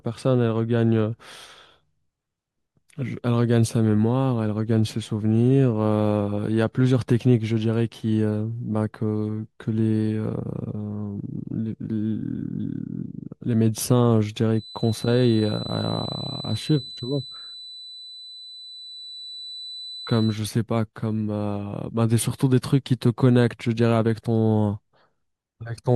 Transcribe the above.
personne, elle regagne... Je- Elle regagne sa mémoire, elle regagne ses souvenirs. euh, il y a plusieurs techniques, je dirais, qui, euh, bah, que, que les, euh, les, les médecins, je dirais, conseillent à, à suivre, tu vois. Comme, je sais pas, comme, euh, bah, des, surtout des trucs qui te connectent, je dirais, avec ton, avec ton